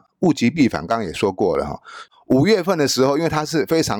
物极必反，刚刚也说过了哈。五月份的时候，因为它是非常